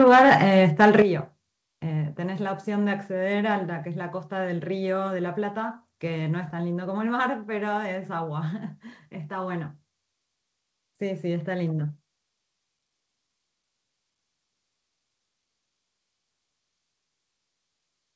lugar eh, está el río. Eh, tenés la opción de acceder a la que es la costa del río de la Plata, que no es tan lindo como el mar, pero es agua. Está bueno. Sí, sí, está lindo.